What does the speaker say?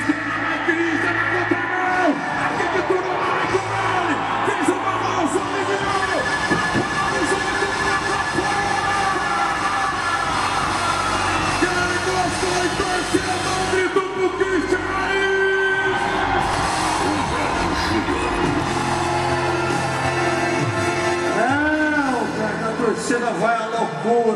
Medicina vai à loucura.